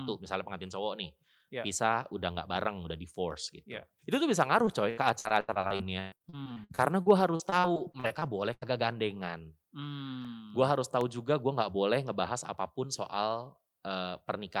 satu, hmm. misalnya pengantin cowok nih. Yeah. Pisah, udah nggak bareng, udah divorce gitu. Yeah. Itu tuh bisa ngaruh coy ke acara-acara lainnya. Hmm. Karena gue harus tahu mereka boleh kagak gandengan. Hmm. Gue harus tahu juga gue nggak boleh ngebahas apapun soal uh, pernikahan